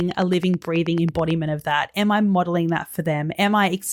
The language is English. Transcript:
a living, breathing embodiment of that? Am I modeling that for them? Am I